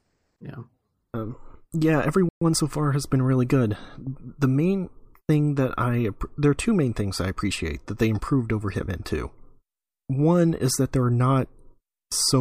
yeah, um, yeah. Everyone so far has been really good. The main thing that I there are two main things I appreciate that they improved over Hitman Two. One is that there are not so